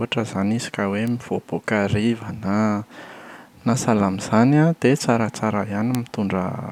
ohatra izany izy ka hoe mivoaboaka hariva na na sahala amin’izany an, dia tsaratsara ihany mitondra